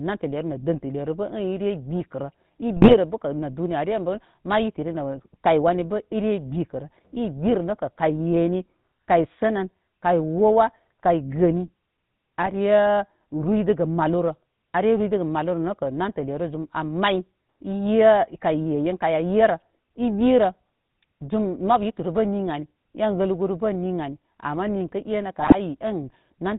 namtə lere nə dəntə lere in ire gbikərə, i gbirə bəkə nə duniyarəre may witiri nə kay wani ire gbikərə, i gbirə nəkə. kay yeni kay tənən kay wowa, kaŋ gəni are ruy də gə mawrə are ruydəgə malu nə kə namtə lere zum an may iyee kay yeyen kayyerə im merə zum mabu yituru bə ən ni anni en wəl guru bə ən ni anni ama ninkə e nəkə en namtə